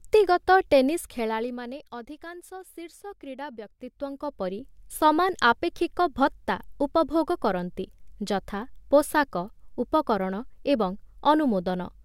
ବୃତ୍ତିଗତ ଟେନିସ୍ ଖେଳାଳିମାନେ ଅଧିକାଂଶ ଶୀର୍ଷ କ୍ରୀଡ଼ା ବ୍ୟକ୍ତିତ୍ୱଙ୍କ ପରି ସମାନ ଆପେକ୍ଷିକ ଭତ୍ତା ଉପଭୋଗ କରନ୍ତି ଯଥା ପୋଷାକ, ଉପକରଣ ଏବଂ ଅନୁମୋଦନ ।